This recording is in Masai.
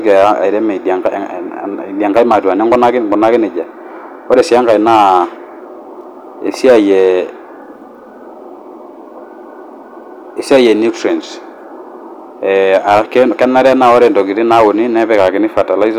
airem ngae matua ningunaki nejia. Ore sii enkae naa esiai ene nutrients, ee kenare naa ore intokitin naa uni nepikakani fertilizer,